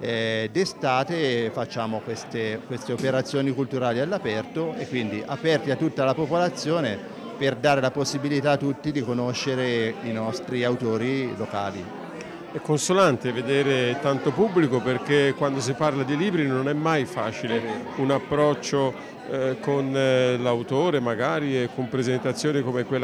Eh, D'estate facciamo queste, queste operazioni culturali all'aperto e quindi aperti a tutta la popolazione per dare la possibilità a tutti di conoscere i nostri autori locali. È consolante vedere tanto pubblico perché quando si parla di libri non è mai facile un approccio eh, con eh, l'autore magari e con presentazioni come quella